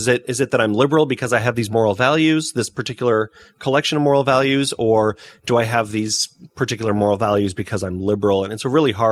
is it is it that i'm liberal because i have these moral values this particular collection of moral values or do i have these particular moral values because i'm liberal and it's a really